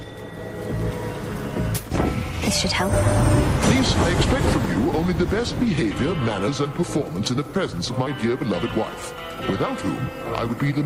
This should help. This I expect from you only the best behavior, manners, and performance in the presence of my dear beloved wife, without whom I would be the